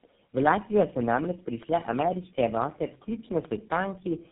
V Latvijo so namreč prišle ameriške enote vključno s tanki